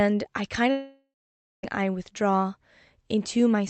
and I kind I withdraw into